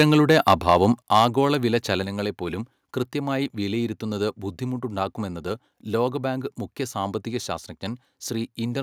വിവരങ്ങളുടെ അഭാവം ആഗോള വില ചലനങ്ങളെപ്പോലും കൃത്യമായി വിലയിരുത്തുന്നത് ബുദ്ധിമുട്ടുണ്ടാക്കുമെന്നത് ലോകബാങ്ക് മുഖ്യ സാമ്പത്തികശാസ്ത്രജ്ഞൻ ശ്രീ